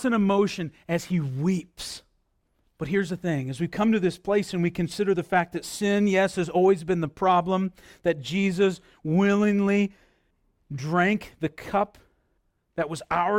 and emotion as he weeps. But here's the thing as we come to this place and we consider the fact that sin, yes, has always been the problem, that Jesus willingly drank the cup that was ours